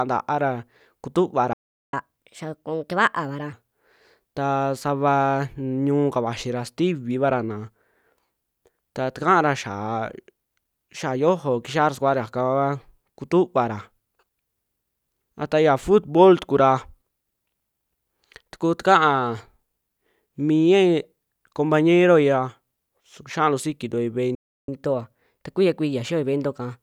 nta'ara kutuvaara xaku kevaavara, ta savaa ñu'uka vaxii raa xaa sitivivarana ta takaara xiaa xia'a xiojo kixiaara yakakua kutuvaara, a ta yaa futbol tukura tuku takaa miaai compañeroai ra xiaantu sisikintu eventovaa, ta kuiya, kuiya xiyoo evento kaa.